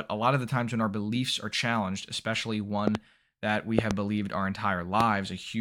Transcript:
a lot of the times when our beliefs are challenged, especially one that we have believed our entire lives, a huge